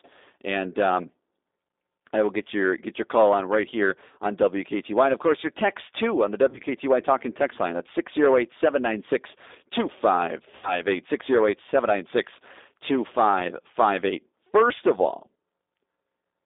and um, I will get your get your call on right here on WKTY. And of course, your text too on the WKTY talking text line. That's 608 796 2558. 608 796 2558. First of all,